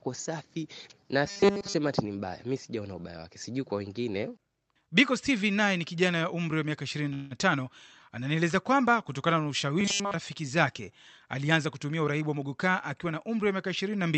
yako safi, na siwezi kusema ati ni mbaya. Mi sijaona ubaya wake, sijui kwa wengine. Biko Steve naye ni kijana ya umri wa miaka 25, ananieleza kwamba kutokana na ushawishi wa marafiki zake alianza kutumia urahibu wa mogokaa akiwa na umri wa miaka 22,